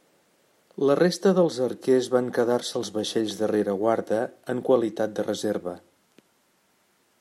La resta dels arquers van quedar-se als vaixells de rereguarda en qualitat de reserva.